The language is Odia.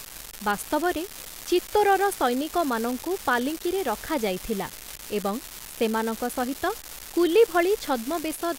ବାସ୍ତବରେ, ଚିତ୍ତୋରର ସୈନିକମାନଙ୍କୁ ପାଲିଙ୍କିରେ ରଖାଯାଇଥିଲା ଏବଂସେମାନଙ୍କ ସହିତ କୁଲି ଭଳି ଛଦ୍ମବେଶ